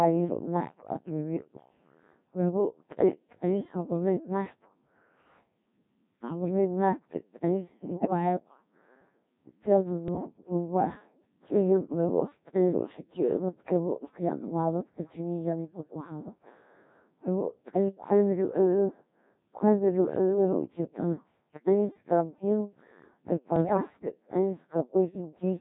tjay ru nep ast bibiu mjing kun pagas kun kakui kañki